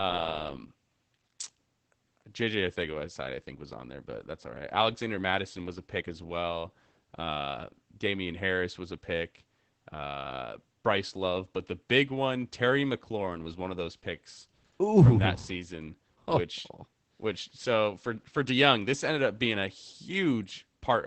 Um, JJ Arcega-Whiteside, I think, was on there, but that's all right. Alexander Mattison was a pick as well. Uh, Damien Harris was a pick. Uh, Bryce Love, but the big one, Terry McLaurin, was one of those picks Ooh. from that season, oh. which. Oh. Which so for for DeYoung, this ended up being a huge part